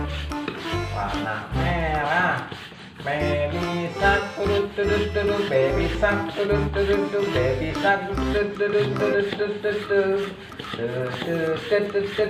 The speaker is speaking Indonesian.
warna merah baby shark turut baby shark turut turut turut baby shark turut turut turut turut turut turut